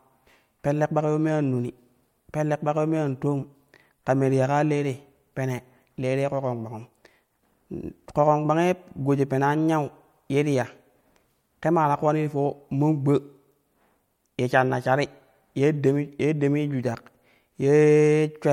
pelle kpayyo me an noni, pelle kpayyo me an toom ka me ti ya kaa le te pene le te ƙoƙon kpangum, ƙoƙan kpang ye goji pena yau ye ti ya ke ma ta kowani ti po mai gba ye shamma shari ye dami ye dami jujak ye